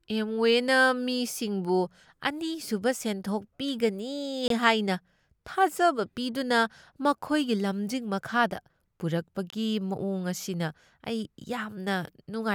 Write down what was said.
ꯑꯦꯝꯋꯦꯅ ꯃꯤꯁꯤꯡꯕꯨ ꯑꯅꯤꯁꯨꯕ ꯁꯦꯟꯊꯣꯛ ꯄꯤꯒꯅꯤ ꯍꯥꯏꯅ ꯊꯥꯖꯕ ꯄꯤꯗꯨꯅ ꯃꯈꯣꯏꯒꯤ ꯂꯝꯖꯤꯡ ꯃꯈꯥꯗ ꯄꯨꯔꯛꯄꯒꯤ ꯃꯑꯣꯡ ꯑꯁꯤꯅ ꯑꯩ ꯌꯥꯝꯅ